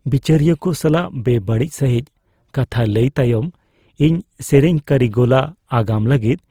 ᱵᱤᱪᱟᱹᱨᱤᱭᱟᱹ ᱠᱚ ᱥᱟᱞᱟᱜ ᱵᱮᱼᱵᱟᱹᱲᱤᱡ ᱥᱟᱹᱦᱤᱡ ᱠᱟᱛᱷᱟ ᱞᱟᱹᱭ ᱛᱟᱭᱚᱢ ᱤᱧ ᱥᱮᱨᱮᱧ ᱠᱟᱹᱨᱤᱜᱚᱞᱟᱜ ᱟᱜᱟᱢ ᱞᱟᱹᱜᱤᱫ